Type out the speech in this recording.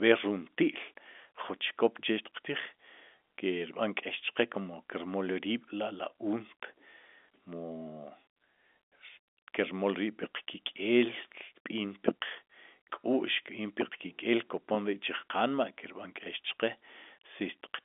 beer runti'l jun chkop ver tiq tiij kirb'an k'eex chqe kum kiirmool lo riib' la la uut mu mu kirmool riib' piq kik'el kb'iin puq k'u'x kb'iin piq kik'eel kopom kopon ri'chiij qanma'kirb'an k'eex chqe si tiq